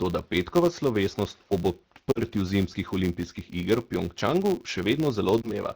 toda petkova slovesnost ob odprtju zimskih olimpijskih iger v Pjongčangu še vedno zelo odmeva.